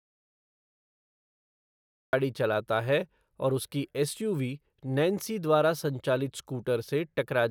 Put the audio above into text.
जाते गाड़ी चलाता है और उसकी एसयूवी नैन्सी द्वारा संचालित स्कूटर से टकरा